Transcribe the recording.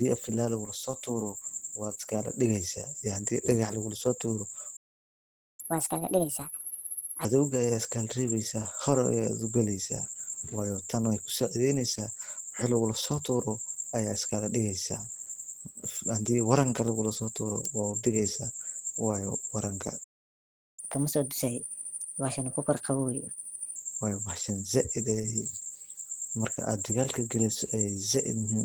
cadoowga ayaa iskaaga rebeysa waay ku sacideyneysa wixi lagula turo ayeey kaa rebeysa sait ayeey muhiim